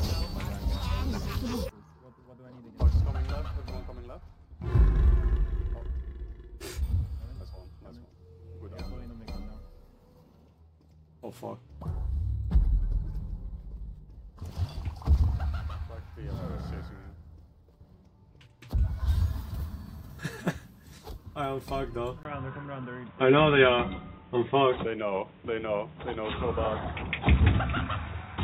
I am fucked though. I know they are. I'm fucked. They know, they know, they know so bad.